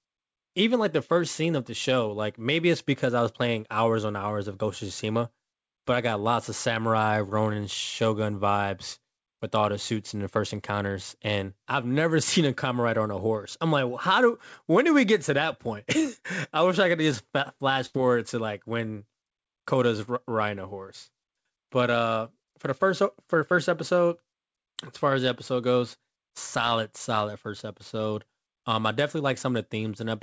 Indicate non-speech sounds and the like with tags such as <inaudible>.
even like the first scene of the show, like maybe it's because I was playing hours on hours of Ghost of Tsushima, but I got lots of samurai, ronin, shogun vibes with all the suits and the first encounters. And I've never <laughs> seen a comrade rider on a horse. I'm like, well, how do, when do we get to that point? <laughs> I wish I could just flash forward to like when Kota's riding a horse. But uh, for the first, for the first episode, as far as the episode goes, solid, solid first episode. Um, I definitely like some of the themes in the